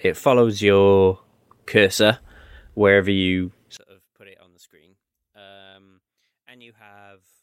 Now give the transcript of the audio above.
it follows your cursor wherever you sort of put it on the screen. Um, and you have